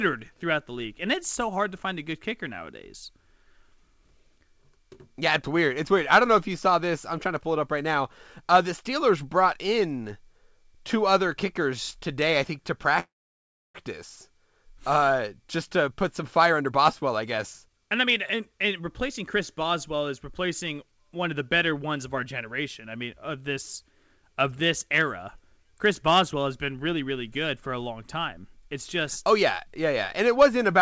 throughout the league, and it's so hard to find a good kicker nowadays. Yeah, it's weird. It's weird. I don't know if you saw this. I'm trying to pull it up right now. Uh, the Steelers brought in two other kickers today, I think, to practice, uh, just to put some fire under Boswell, I guess. And I mean, and, and replacing Chris Boswell is replacing one of the better ones of our generation. I mean, of this of this era, Chris Boswell has been really, really good for a long time. It's just oh yeah, yeah, yeah, and it wasn't about